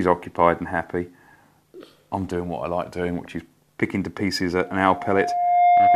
occupied and happy. I'm doing what I like doing, which is picking to pieces an owl pellet. And of